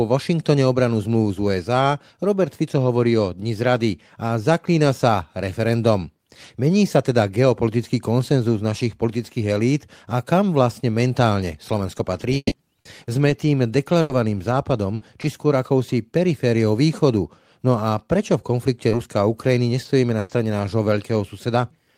vo Washingtone obranu zmluvu z USA, Robert Fico hovorí o dni zrady a zaklína sa referendum. Mení sa teda geopolitický konsenzus našich politických elít a kam vlastne mentálne Slovensko patrí? Sme tým deklarovaným západom, či skôr akousi perifériou východu. No a prečo v konflikte Ruska a Ukrajiny nestojíme na strane nášho veľkého suseda?